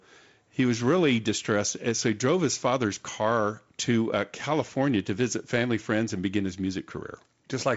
he was really distressed, so he drove his father's car to uh, California to visit family friends and begin his music career. Just like